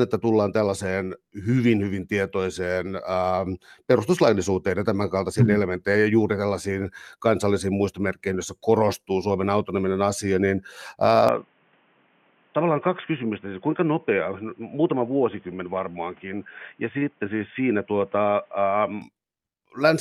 että tullaan tällaiseen hyvin, hyvin tietoiseen äh, perustuslaillisuuteen ja tämän kaltaisiin mm. elementteihin ja juuri tällaisiin kansallisiin muistomerkkeihin, joissa korostuu Suomen autonominen asia, niin äh, tavallaan kaksi kysymystä, siis kuinka nopea, muutama vuosikymmen varmaankin, ja sitten siis siinä tuota, ähm, länsi,